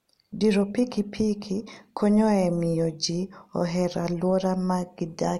Diro pikipiki konyo e miyo ji oher alwora ma gidakie.